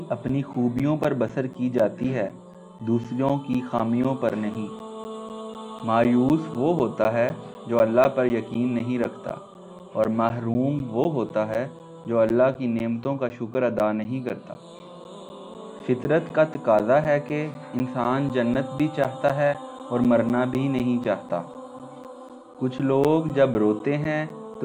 अपनी खूबियों पर बसर की जाती है दूसरों की खामियों पर नहीं मायूस वो होता है जो अल्लाह पर यकीन नहीं रखता और महरूम वो होता है जो अल्लाह की नेमतों का शुक्र अदा नहीं करता फितरत का तकाजा है कि इंसान जन्नत भी चाहता है और मरना भी नहीं चाहता कुछ लोग जब रोते हैं तो